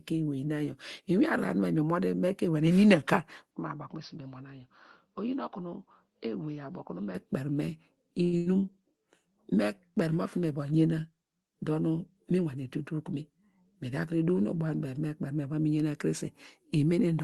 ekeiny ewey na yor nu me ma su abo okunu me mon- a yor. Oyi nu okunu ewey abo kunu me kperi me inum me kperi me okunu me va vena okunu miva dukume, mi dakuru duw ubo nuw baw eva kperike krese, ida kuru mene